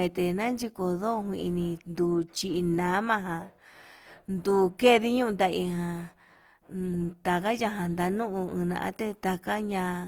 njute nanyiko ndo'o jo ini nduchi nama jan, ndukeni ñiu jaijan tanga ya'á ndanuu nunate taya ña'a